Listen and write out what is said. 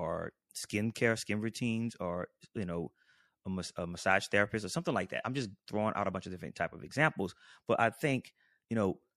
or skincare, skin routines, or you know, a, mas- a massage therapist or something like that. I'm just throwing out a bunch of different type of examples, but I think you know